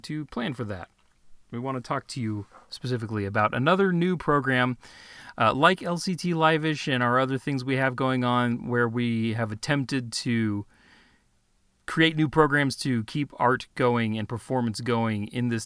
to plan for that. We want to talk to you specifically about another new program uh, like LCT Liveish and our other things we have going on where we have attempted to create new programs to keep art going and performance going in this